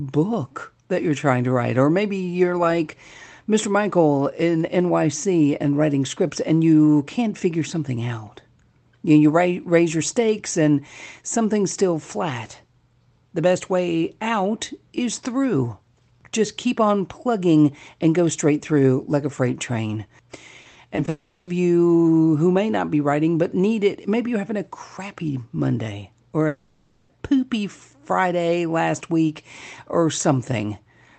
book, that you're trying to write. Or maybe you're like Mr. Michael in NYC and writing scripts and you can't figure something out. You, know, you raise your stakes and something's still flat. The best way out is through. Just keep on plugging and go straight through like a freight train. And for of you who may not be writing but need it, maybe you're having a crappy Monday or poopy Friday last week or something.